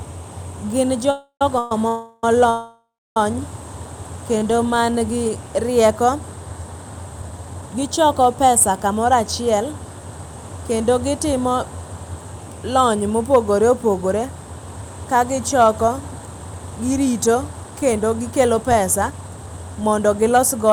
gin jogo molony kendo man gi rieko. Gichoko pesa kumoro achiel kendo gitimo lony mopogore opogore kagichoko, girito kendo gikelo pesa mondo gilos